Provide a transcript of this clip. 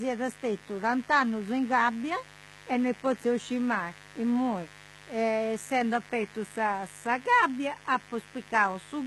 siat stetiu tant'annus in gabbia e non est potziu bessiri mai, imui essendu abertu sa gabbia, apu spiccau su